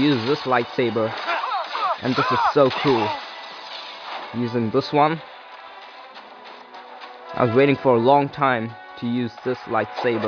use this lightsaber. And this is so cool. Using this one. I was waiting for a long time to use this lightsaber,